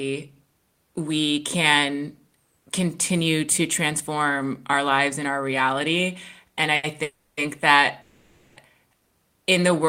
we can continue to transform our lives and our reality and i think that in the